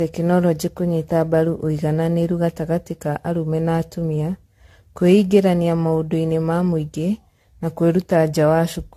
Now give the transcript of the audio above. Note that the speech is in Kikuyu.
tekinoronjĩ kũnyita mbaru ũigananĩru gatagatĩ ka arũme na atumia, kũingĩrania maũndũ-inĩ ma mũingĩ, na kwĩruta nja wa cukuru